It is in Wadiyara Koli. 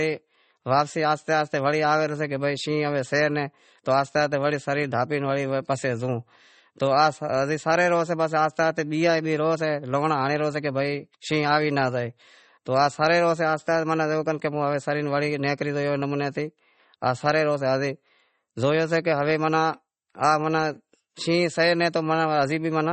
آہستے آہستے وڑی آوے ارہو کہ شینہں ہوے سے ناں تو آہستے آہستے سرے وڑے ڈھاپے وڑے پسے زائوں تو آہستے آہستے سرے رہیو سے، بیہے بھی رہیو سے لونڑا بھی ہنڑے رہیو سے کہ بھائی شینہں آوی ناں زائے تو سرے رہیو سے آہستے آہستے ماناں زیووکر کہ ہوے ہوں سری نیکری زائوں ایوے نمونے تی سرے رہیو سے زوئے کہ ہوے شینہں سے نیں تو ہوں